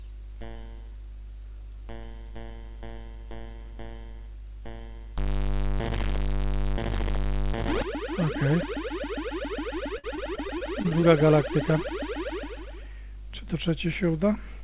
Okej. Okay. Druga galaktyka. Czy to trzecie się uda?